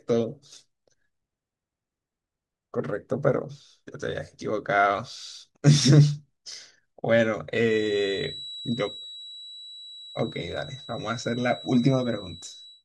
correcto, pero yo te habías equivocado. Bueno, eh, yo Ok, dale. Vamos a hacer la última pregunta.